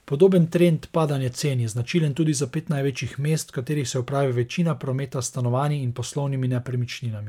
Podoben trend padanja cen je značilen tudi za pet največjih mest, v katerih se opravi večina prometa s stanovanji in poslovnimi nepremičninami.